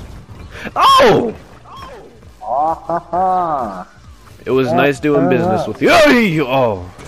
Oh! Ah, ha, ha. It was ah, nice doing ah, business with you. Oh!